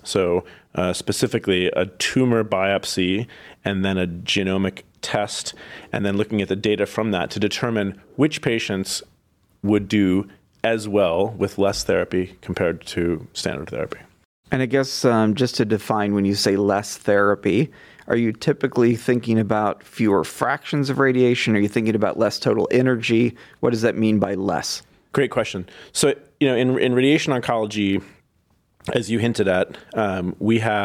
so uh, specifically a tumor biopsy and then a genomic test, and then looking at the data from that to determine which patients would do as well with less therapy compared to standard therapy. And I guess um, just to define when you say less therapy, are you typically thinking about fewer fractions of radiation? Are you thinking about less total energy? What does that mean by less? Great question. So, you know, in, in radiation oncology, as you hinted at, um, we have